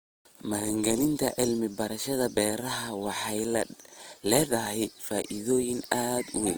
Maalgelinta cilmi-baarista beeraha waxay leedahay faa'iidooyin aad u weyn.